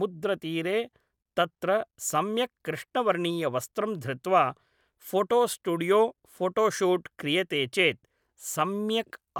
समुद्रतीरे तत्र सम्यक् कृष्णवर्णीयवस्त्रं धृत्वा फोटोस्टुडियो फोटोशूट् क्रियते चेत् सम्यक्